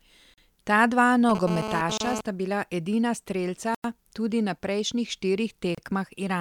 Ta dva nogometaša sta bila edina strelca tudi na prejšnjih štirih tekmah